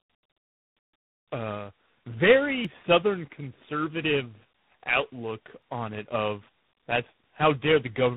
uh, very southern conservative outlook on it of that's how dare the government